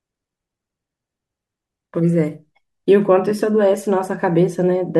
Pois é. E o quanto isso adoece nossa cabeça, né? Da